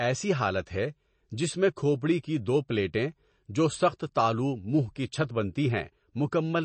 ایسی حالت ہے جس میں کھوپڑی کی دو پلیٹیں جو سخت تالو منہ کی چھت بنتی ہیں مکمل